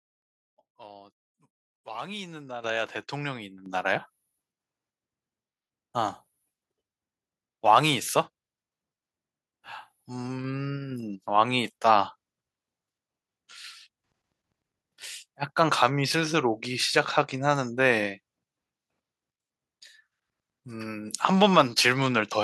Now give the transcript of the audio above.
어, 왕이 있는 나라야? 대통령이 있는 나라야? 아, 왕이 있어? 음, 왕이 있다. 약간 감이 슬슬 오기 시작하긴 하는데, 음, 한 번만 질문을 더